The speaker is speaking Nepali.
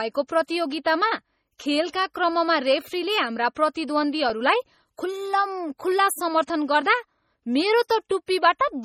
भएको प्रतियोगितामा खेलका क्रममा रेफ्रीले हाम्रा प्रतिद्वन्दीहरूलाई खुल्लमखुल्ला समर्थन गर्दा मेरो त टुप्पीबाट